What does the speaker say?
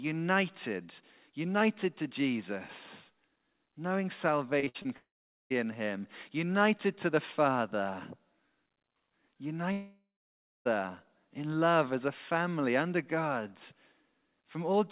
united, united to Jesus, knowing salvation in him, united to the Father, united other, in love as a family under God from all